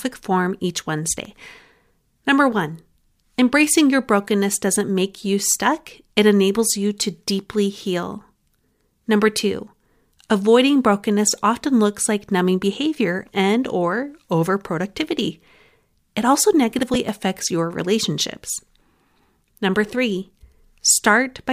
form each Wednesday. Number one, embracing your brokenness doesn't make you stuck, it enables you to deeply heal. Number two, avoiding brokenness often looks like numbing behavior and or overproductivity. It also negatively affects your relationships. Number 3, start by